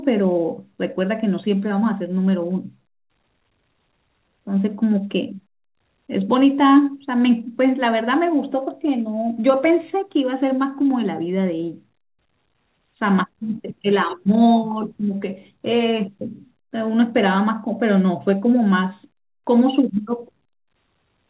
pero recuerda que no siempre vamos a ser número uno. Entonces, como que Es bonita, o sea, me- pues la verdad me gustó porque no, yo pensé que iba a ser más como de la vida de ella, o sea, más como que el amor, como que eh, uno esperaba más, co- pero no, fue como más, como su,